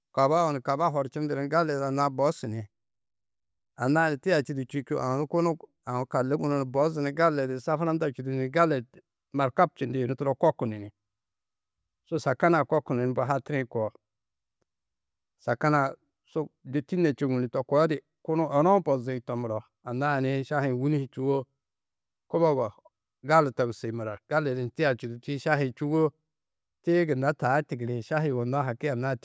Kaboo ni kabo horčundu ni gali anna-ã bosu ni anna-ã ni tia-ã čûduti čûo. Aũ kunu aũ kalli gunó bozu ni gali di sahuranda čûdudu ni gali di markab čindi yunu turo kokunu ni su sakan-ã kokunu ni mbo hatirĩ koo. Sakan-ã su du tînne čûuŋu ni to koo di kunu enou bozi to muro. Anna-ã ni šahi-ĩ wûni hi čûwo. Kubogo gali togusi muro gali di ni tûã čûduti. Šahi čûwo tii gunna taa tigiri, šahi yugonnoó haki anna-ã